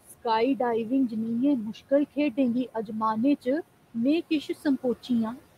Skydiving जनेहियें मुश्कल खेढें गी अजमाने च में किश संकोची आं।